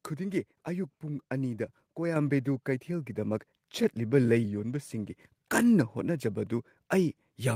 ꯈꯨꯗꯤꯡꯒꯤ ꯑꯌꯨꯛ ꯄꯨꯡ ꯲ꯗ ꯀꯣꯌꯥꯝꯕꯦꯗꯨ ꯀꯩꯊꯦꯜꯒꯤꯗꯃꯛ ꯆꯠꯂꯤꯕ ꯂꯩ ꯌꯣꯟꯕꯁꯤꯡꯒꯤ ꯀꯟꯅ ꯍꯣꯠꯅꯖꯕꯗꯨ ꯑꯩ